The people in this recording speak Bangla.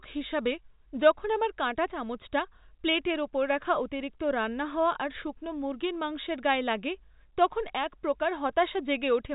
হিসাবে, যখন আমার কাঁটাচামচটা প্লেটের উপর রাখা অতিরিক্ত রান্না হওয়া আর শুকনো মুরগির মাংসের গায়ে লাগে, তখন এক প্রকার হতাশা জেগে ওঠে